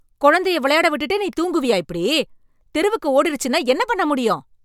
கொழந்தைய விளையாட விட்டுட்டு நீ தூங்குவியா இப்படி? தெருவுக்கு ஓடிருச்சுன்னா என்னப் பண்ண முடியும்?